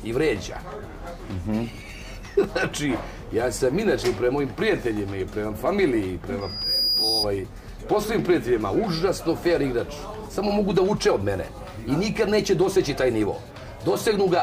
i vređa. Mm -hmm. znači, ja sam inače prema mojim prijateljima i prema familiji i prema ovaj, poslovim prijateljima užasno fair igrač. Samo mogu da uče od mene i nikad neće doseći taj nivo. Dosegnu ga,